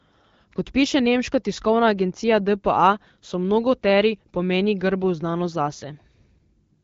Kot piše nemška tiskovna agencija dpa, so mnogoteri pomeni grbov znanost zase.